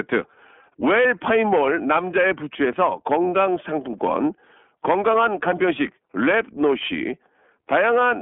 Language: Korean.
세트, 웰파인몰 남자의 부추에서 건강 상품권, 건강한 간편식 랩노시, 다양한